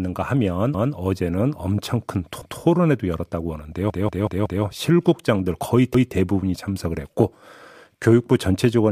하면 어제는 엄청 큰 토론회도 열었다고 하는데요. 실국장들 거의 대부분이 참석을 했고 교육부 전체 직원의